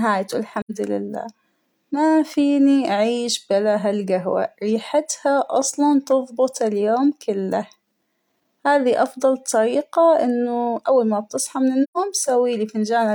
الحمد لله ، ما فينى أعيش بلا هاى القهوة ريحتها أصلاً تظبط اليوم كله ، هذى أفضل طريقة ، إنه أول ما بتصحى من النوم بساويلى فنجان